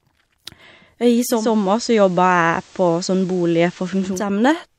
Ja, i sommer så jobba jeg på sånn boliger for funksjonshemmede,